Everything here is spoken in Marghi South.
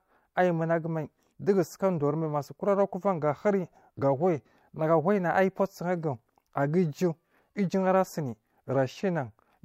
ayi munagu mai duwogu suka dowora mai masu kura kovan gahuri ga huyi maga ahuyina ai buwosahagu aga uju, uju ara sini gara ghinan